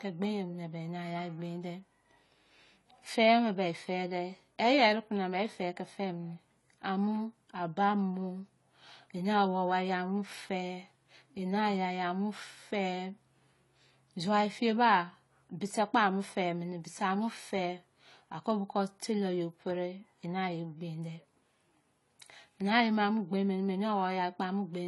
ke gbein mu ba, ena yai bein de fe mu be e fe de. eye re kona me, e ge ke fe mé amu aba mu, ena won yai bo ye mo ge, ona yai ya mu fe. jou wa e fiye ba, bete kpo amu fe mene. base a mu ge. A mu kon tailor yo mu pere ko gbeine. mena ye bo amu gbeinmene, ena wor yai bo kpo amu gbein